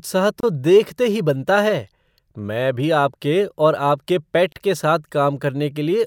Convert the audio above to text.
उत्साह तो देखते ही बनता है! मैं भी आपके और आपके पेट के साथ काम करने के लिए